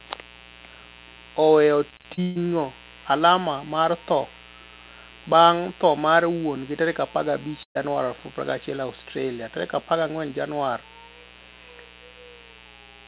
oweyo tinig'o alama mar tho banig' tho mar wuoni15 Janiuar 2021 Australia 14 Janiuar